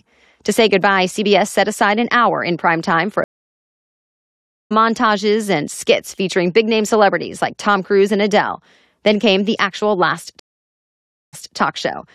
To say goodbye, CBS set aside an hour in prime time for a montages and skits featuring big name celebrities like Tom Cruise and Adele. Then came the actual last talk show.